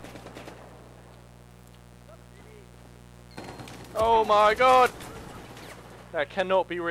Oh my god! That cannot be